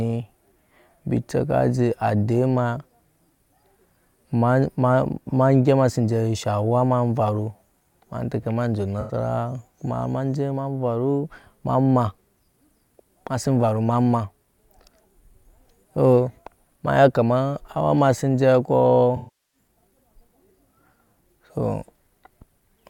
ni mbi eceka uji adee ema ma gyep ema si je esha awa ma envaru ma teke mana ema nasarawa kuma ma enje ma varu ma ema si envary ema ma so ema ya kama awa ema si enje kɔ.